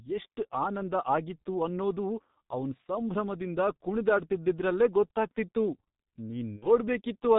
ಎಷ್ಟ್ ಆನಂದ ಆಗಿತ್ತು ಅನ್ನೋದು ಅವ್ನ್ ಸಂಭ್ರಮದಿಂದ ಕುಣ್ದಾಡ್ತಿದ್ದಿದ್ರಲ್ಲೇ ಗೊತ್ತಾಗ್ತಿತ್ತು, ನೀನ್ ನೋಡ್ಬೇಕಿತ್ತು